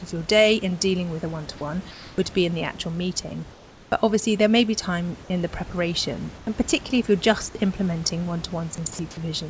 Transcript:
of your day in dealing with a one to one would be in the actual meeting. But obviously, there may be time in the preparation, and particularly if you're just implementing one to ones and supervisions